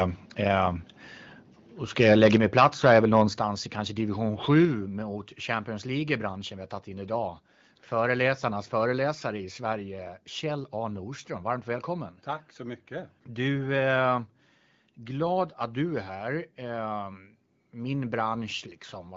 Eh, och ska jag lägga mig plats så är jag väl någonstans i kanske division 7 mot Champions League-branschen vi har tagit in idag. Föreläsarnas föreläsare i Sverige, Kjell A Nordström. Varmt välkommen! Tack så mycket! Du, eh, glad att du är här. Eh, min bransch liksom,